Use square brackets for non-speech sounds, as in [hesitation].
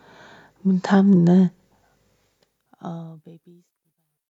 time none [hesitation] babies demand